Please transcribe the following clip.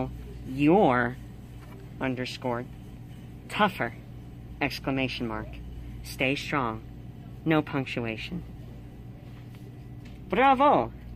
you're underscored tougher exclamation mark. Stay strong. No punctuation. Bravo.